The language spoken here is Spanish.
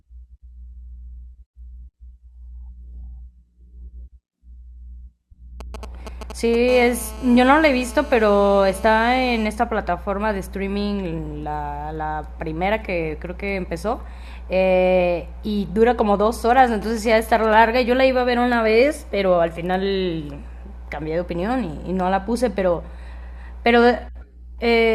Sí, es, yo no la he visto, pero está en esta plataforma de streaming, la, la primera que creo que empezó, eh, y dura como dos horas, entonces sí ha de estar larga. Yo la iba a ver una vez, pero al final cambié de opinión y, y no la puse, pero, pero, eh,